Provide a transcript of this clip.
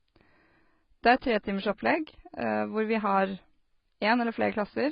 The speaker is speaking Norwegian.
Det er et tretimersopplegg, hvor vi har én eller fler klasser.